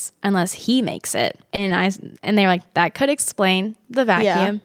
unless he makes it. And I and they were like that could explain the vacuum.